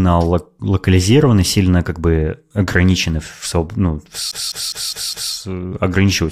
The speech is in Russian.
локализированы, сильно как бы ограничены, в, ну, в, ограничивают